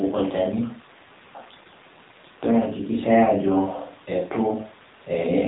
olchani, pee eakikisha ajo eitu eye